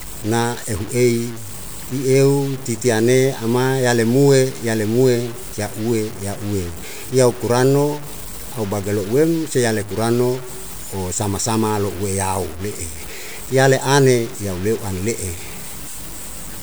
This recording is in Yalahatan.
Na ehu ei i eu titi ane ama yale mue yale mue ya ue ya ue yau kurano au bagale uem sei yale kurano o sama sama louwe yau le'e, yale ane, yau leu anu le'e.